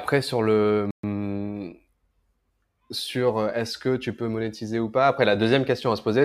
après, sur le... Hmm, sur euh, est-ce que tu peux monétiser ou pas. Après, la deuxième question à se poser,